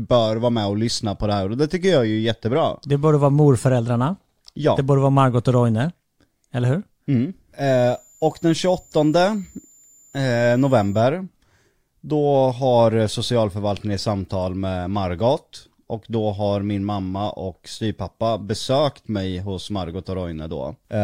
bör vara med och lyssna på det här. Och det tycker jag är ju jättebra. Det borde vara morföräldrarna. Ja. Det borde vara Margot och Roine. Eller hur? Mm. Eh, och den 28 eh, november, då har socialförvaltningen samtal med Margot och då har min mamma och styvpappa besökt mig hos Margot och Roine då.